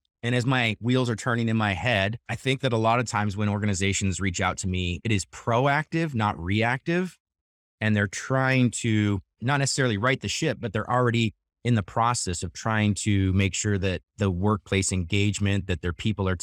And as my wheels are turning in my head, I think that a lot of times when organizations reach out to me, it is proactive, not reactive. And they're trying to not necessarily right the ship, but they're already in the process of trying to make sure that the workplace engagement that their people are